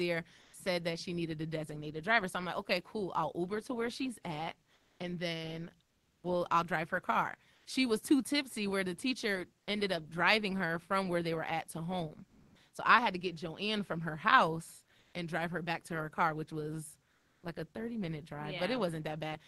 there said that she needed a designated driver. So I'm like, okay, cool. I'll Uber to where she's at, and then well, I'll drive her car. She was too tipsy where the teacher ended up driving her from where they were at to home. So I had to get Joanne from her house and drive her back to her car, which was like a 30 minute drive, yeah. but it wasn't that bad.